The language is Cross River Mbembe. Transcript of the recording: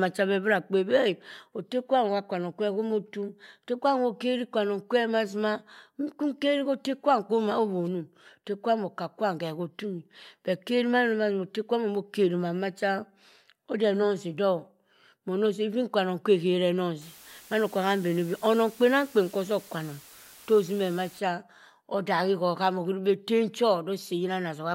duma beh kpe wi hay oteh kwam wha kwa nong kwe bkohmotum oteh kwam okeri kwanong kwe mazima nkukeri oteh kwam koh owonum oteh kwam okah kwam keh ho tumi beh kehri marima oteh kwam okeruman macha odey enonzy doh moh noseh even kwanong kwe odey enonzy mando uham beni bi onong kpenangk pen koh soh kpauong teh ozimeh ma cha odahi ho gam oh obi etem cho anah zoha